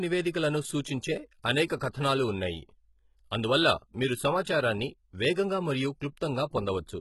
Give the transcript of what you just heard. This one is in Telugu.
నివేదికలను సూచించే అనేక కథనాలు ఉన్నాయి, అందువల్ల మీరు సమాచారాన్ని వేగంగా మరియు క్లుప్తంగా పొందవచ్చు.